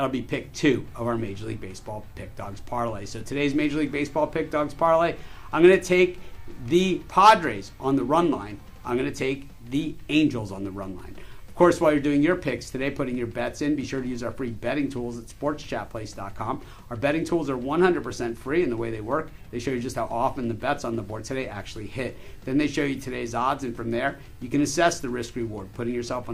That'll be pick two of our Major League Baseball Pick Dawgz Parlay. So today's Major League Baseball Pick Dawgz Parlay, I'm going to take the Padres on the run line. I'm going to take the Angels on the run line course, while you're doing your picks today, putting your bets in, be sure to use our free betting tools at sportschatplace.com. Our betting tools are 100% free in the way they work. They show you just how often the bets on the board today actually hit. Then they show you today's odds, and from there, you can assess the risk reward, putting yourself on